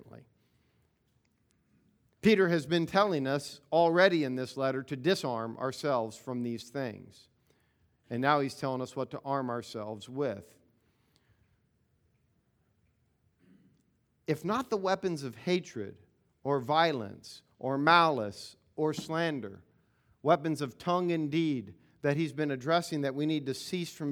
Peter has been telling us already in this letter to disarm ourselves from these things. And now he's telling us what to arm ourselves with. If not the weapons of hatred or violence or malice or slander, weapons of tongue and deed that he's been addressing that we need to cease from